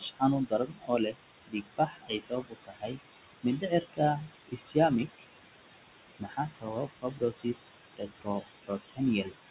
xanuun daran oo leh dhiigbax ay sabab u tahay mindhicirka ischaemic Maxaa sababa fibrosis retroperitoneal?